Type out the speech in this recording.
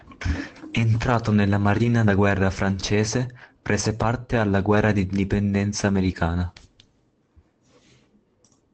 Entrato nella Marina da guerra francese, prese parte alla guerra di indipendenza americana.